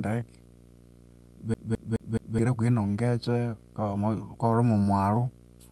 ndeke. Banikere hakuhi ne ngetse kahulamo kahulamomwalhu